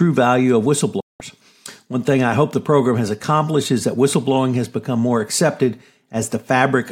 value of whistleblowers. One thing I hope the program has accomplished is that whistleblowing has become more accepted as the fabric